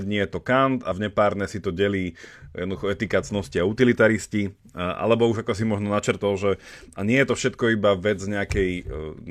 dni je to Kant a v nepárne si to delí jednoducho etika cnosti a utilitaristi. Alebo už ako si možno načrtol, že a nie je to všetko iba vec nejakej, e,